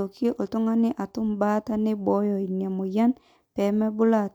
oltung'ani atum baata neibooyo ina mweyian pee mebulaa